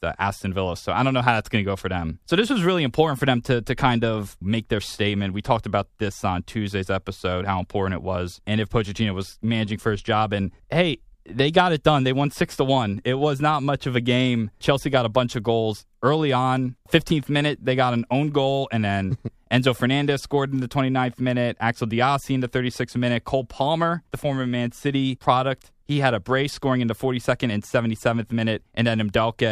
uh, Aston Villa. So I don't know how that's going to go for them. So this was really important for them to to kind of make their statement. We talked about this on Tuesday's episode, how important it was, and if Pochettino was managing for his job. And hey, they got it done. They won six to one. It was not much of a game. Chelsea got a bunch of goals early on. 15th minute, they got an own goal, and then Enzo Fernandez scored in the 29th minute, Axel Disasi in the 36th minute, Cole Palmer, the former Man City product, he had a brace scoring in the 42nd and 77th minute, and then Madueke